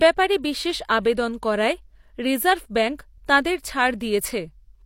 ব্যাপারে বিশেষআবেদন করায়রিজার্ভ ব্যাঙ্ক তাঁদের ছাড় দিয়েছে